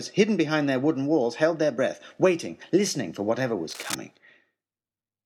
hidden behind their wooden walls, held their breath, waiting, listening for whatever was coming.